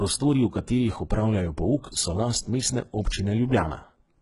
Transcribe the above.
Prostori, v katerih opravljajo pouk, so last Mestne občine Ljubljana.